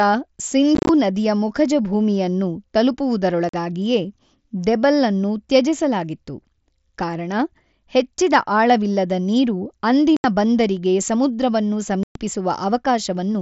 ಸಿಂಧೂ ನದಿಯ ಮುಖಜ ಭೂಮಿಯನ್ನು ತಲುಪುವುದರೊಳಗಾಗಿಯೇ , ದೆಬಲ್‌ ಅನ್ನು ತ್ಯಜಿಸಲಾಗಿತ್ತು, ಕಾರಣ ಹೆಚ್ಚಿದ ಆಳವಿಲ್ಲದ ನೀರು ಅಂದಿನ ಬಂದರಿಗೆ ಸಮುದ್ರವನ್ನು ಸಮೀಪಿಸುವ ಅವಕಾಶವನ್ನು